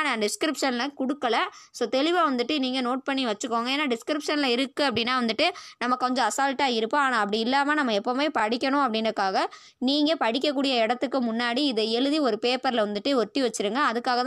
நான் டிஸ்கிரிப்ஷனில் கொடுக்கல ஸோ தெளிவாக வந்துட்டு நீங்கள் நோட் பண்ணி வச்சுக்கோங்க ஏன்னா டிஸ்கிரிப்ஷனில் இருக்குது அப்படின்னா வந்துட்டு நம்ம கொஞ்சம் அசால்ட்டாக இருப்போம் ஆனால் அப்படி இல்லாமல் நம்ம எப்போவுமே படிக்கணும் அப்படின்றக்காக நீங்கள் படிக்கக்கூடிய இடத்துக்கு முன்னாடி இதை எழுதி ஒரு பேப்பரில் வந்துட்டு ஒட்டி வச்சுருங்க அதுக்காக